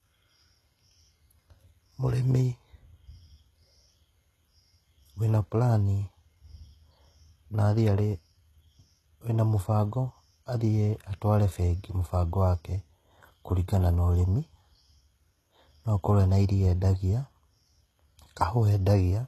Mũrĩmi, wĩna plan na athiĩ arĩ, wĩna mũbango, athiĩ atware bengi mũbango wake kũringana na ũrĩmi, no akorwo ena iria endagia, kahũa endagia,